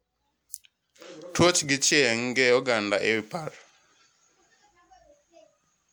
Tuocho gi chieng, kee oganda e wii par.